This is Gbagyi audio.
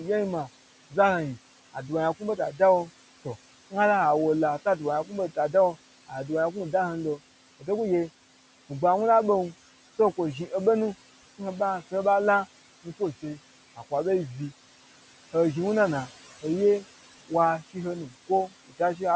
ye yin ma, za nyi aduwa nyaku bo ta da won, to nha lo ha wo la to aduwa nyaknu bo n dawon aduwa nyaku dan n lo, hoto kugye bugbawu la bon so ku zhin obon haka abeyi vi, ho zhi wunan ho ye wa shi ho nun kwo, kwo wota sheha